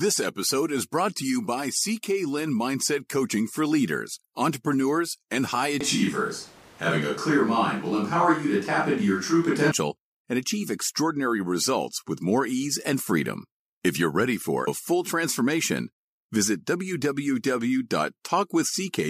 This episode is brought to you by CK Lin Mindset Coaching for leaders, entrepreneurs, and high achievers. Having a clear mind will empower you to tap into your true potential and achieve extraordinary results with more ease and freedom. If you're ready for a full transformation, visit www.talkwithck.com